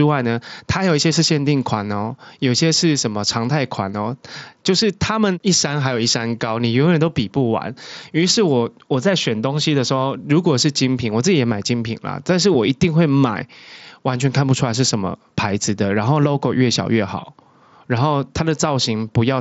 外呢，它还有一些是限定款哦，有些是什么常态款哦。就是他们一山还有一山高，你永远都比不完。于是我我在选东西的时候，如果是精品，我自己也买精品啦，但是我一定会买完全看不出来是什么牌子的，然后 logo 越小越好。然后它的造型不要